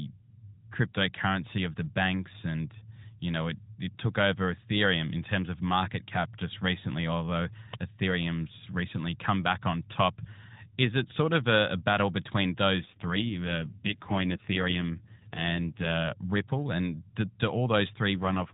cryptocurrency of the banks, and you know, it it took over Ethereum in terms of market cap just recently. Although Ethereum's recently come back on top. Is it sort of a, a battle between those three, uh, Bitcoin, Ethereum, and uh, Ripple? And do, do all those three run off